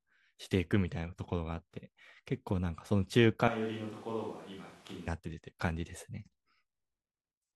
していくみたいなところがあって、結構なんかその中間寄りのところが今気になってるって感じですね。